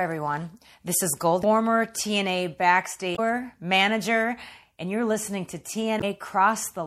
everyone? This is Goldilocks, former TNA backstage interviewer, manager, and you're listening to TNA Cross the